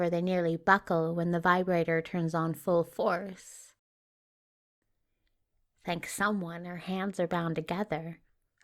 they nearly buckle when the vibrator turns on full force. Thank someone, her hands are bound together.